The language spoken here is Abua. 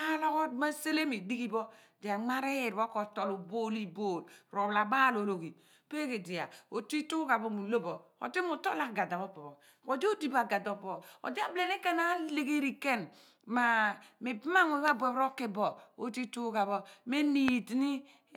logho di ma selemi dighi pho di anmanir pho ko to obol ibol ro phalabal ologhi pe ghe di yar otu iitugha mu lo bo odi mu tol agada pho opo pho kuo di odi bo agada pho opo pho odi abile kuen alegheri khen ma mi bam anmuuny pho abue pho rki bo otu iitugha pho meh need ni